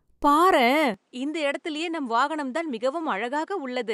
பாரேன்.. இந்த எடத்திலேயே நம் வாகனம் தான் மிகவும் அழகாக உள்ளது!